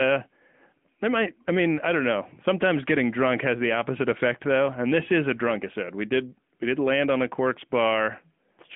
uh, there might, I mean, I don't know. Sometimes getting drunk has the opposite effect, though. And this is a drunk episode. We did, we did land on a Quark's bar. It's